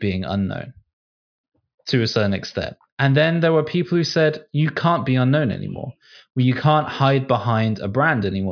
being unknown to a certain extent. And then there were people who said, you can't be unknown anymore. Well, you can't hide behind a brand anymore.